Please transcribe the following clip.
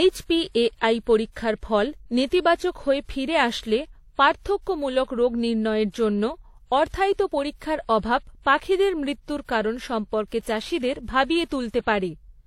HPAI পরীক্ষার ফল নেতিবাচক হয়ে ফিরে আসলে পার্থক্যমূলক রোগ নির্ণয়ের জন্য অর্থায়িত পরীক্ষার অভাব পাখিদের মৃত্যুর কারণ সম্পর্কে চাষীদের ভাবিয়ে তুলতে পারে।